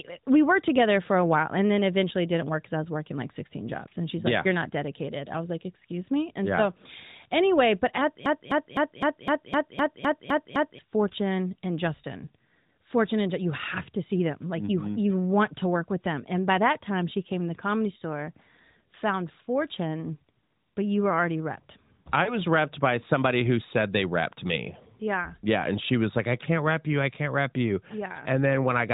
we worked together for a while and then eventually didn't work because i was working like 16 jobs and she's like yeah. you're not dedicated i was like excuse me and yeah. so anyway but at in fortune and justin fortune and you have to see them like mm-hmm. you you want to work with them and by that time she came to the comedy store found fortune but you were already repped i was repped by somebody who said they repped me yeah. Yeah. And she was like, I can't rep you. I can't rep you. Yeah. And then when I